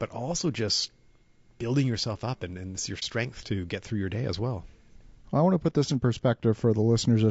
but also just building yourself up and, and it's your strength to get through your day as well i want to put this in perspective for the listeners at